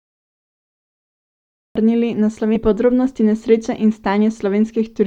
obrnili na slovensko ki podrobnosti nesreče in stanje slovenskih